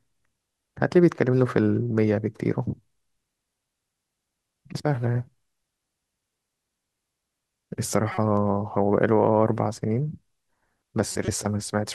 هتلاقيه بيتكلم له في المية بكتير أهو. سهلة يعني الصراحة هو بقاله اه أربع سنين بس لسه ما سمعتش